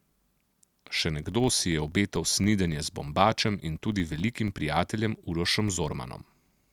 Še nekdo si je obetal snidenje z Bombačem in tudi velikim prijateljem Urošem Zormanom.